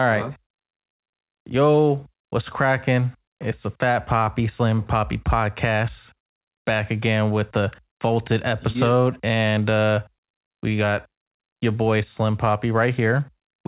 right. Yo, what's cracking? It's the Fat Poppy Slim Poppy podcast. Back again with the vaulted episode. Yeah. And uh we got your boy Slim Poppy right here.